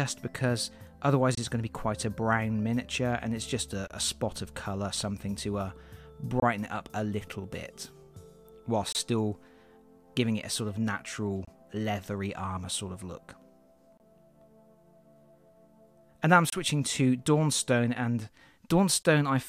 just because otherwise it's going to be quite a brown miniature, and it's just a, a spot of colour, something to uh, brighten it up a little bit, while still giving it a sort of natural leathery armour sort of look. And now I'm switching to Dawnstone, and Dawnstone, I